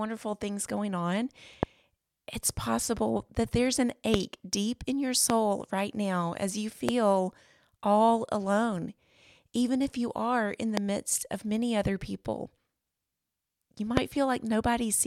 wonderful things going on, it's possible that there's an ache deep in your soul right now as you feel all alone, even if you are in the midst of many other people. You might feel like nobody